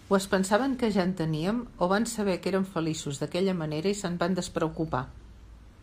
O es pensaven que ja en teníem, o van saber que érem feliços d'aquella manera i se'n van despreocupar.